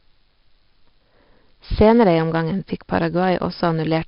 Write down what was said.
Senere i omgangen fikk Paraguay også annullert